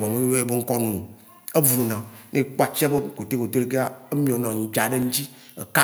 voa me yɔ ebe ŋkɔ nuŋ, e vluna ne ekpɔ atsia be côte côte lekea e miɔna ŋdza ɖe ŋtsi. Eka